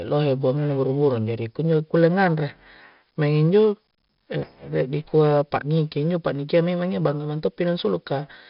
lohe ko mange' burung-burung, jadi kunjo' kulle nganre' maeng' injo' re' dikua' pa'niki, injo' pa'niki ya memang iya banging' minto'pi nangsulu kah,